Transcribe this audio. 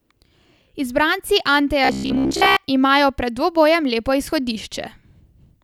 Izbranci Anteja Šimundže imajo pred dvobojem lepo izhodišče.